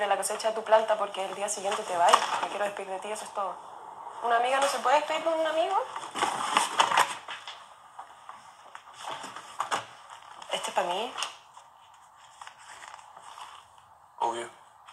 ir a la cosecha de tu planta porque el día siguiente te vais. Me quiero despedir de ti, eso es todo. ¿Una amiga no se puede despedir con un amigo? Este es para mí.